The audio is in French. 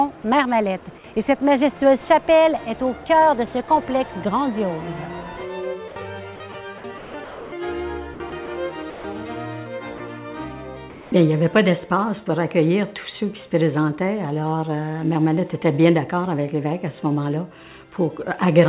Marmalette. Et cette majestueuse chapelle est au cœur de ce complexe grandiose. Bien, il n'y avait pas d'espace pour accueillir tous ceux qui se présentaient. Alors, euh, était bien d'accord avec l'évêque à ce moment-là pour